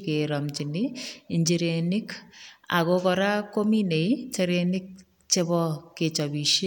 keramchini injirenik ago kora kominei terenik chebo kechabisie